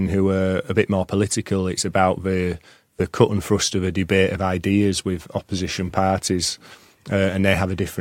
who are a bit more political. It's about the the cut and thrust of a debate of ideas with opposition parties, uh, and they have a different